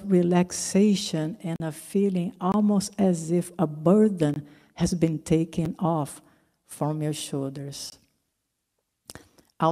relaxation and a feeling almost as if a burden has been taken off from your shoulders